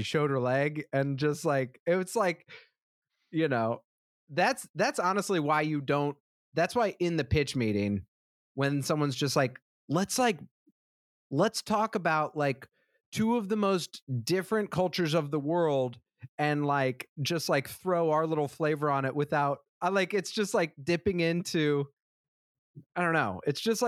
showed her leg and just like it was like you know that's that's honestly why you don't that's why in the pitch meeting when someone's just like let's like let's talk about like two of the most different cultures of the world and like just like throw our little flavor on it without I like it's just like dipping into I don't know. It's just